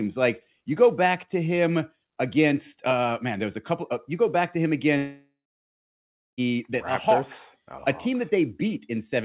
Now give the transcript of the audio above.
Like you go back to him against uh, man, there was a couple. Uh, you go back to him against the the, the Hawks, a Hawks. team that they beat in seven